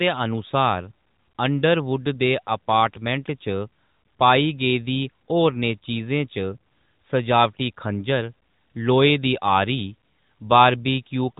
दे अनुसार, अंडरवुड दे अपार्टमेंट च पाई गेदी होरनें चीजें च सजावटी खंजर, लोहे दी आरी, बारबेक्यू